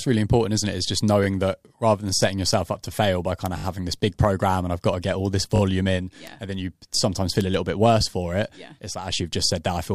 really important, isn't it? Is just knowing that rather than setting yourself up to fail by kind of having this big program and I've got to get all this volume in, yeah. and then you sometimes feel a little bit worse for it. Yeah. It's like, as you've just said that I feel